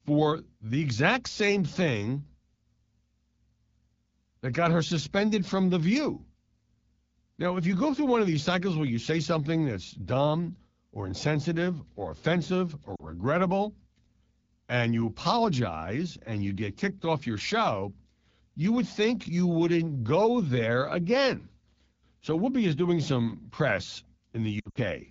for the exact same thing that got her suspended from The View. Now, if you go through one of these cycles where you say something that's dumb or insensitive or offensive or regrettable, and you apologize and you get kicked off your show, you would think you wouldn't go there again. So Whoopi is doing some press in the UK,